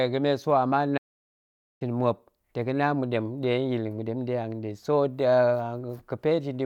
ga̱ ga̱me ama shin muop tong ga̱na ma̱ɗem nɗe nyil ma̱ɗem nɗe hanga̱ɗe, so nn ga̱pe da̱ bi